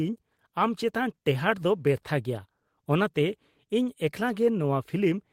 ᱟᱢ ᱪᱮᱛᱟᱱ ᱴᱮᱦᱟᱴ ᱫᱚ ᱵᱮᱨᱛᱷᱟ ᱜᱮᱭᱟ, ᱚᱱᱟᱛᱮ ᱤᱧ ᱮᱠᱞᱟ ᱜᱮ ᱱᱚᱶᱟ ᱯᱷᱤᱞᱤᱢ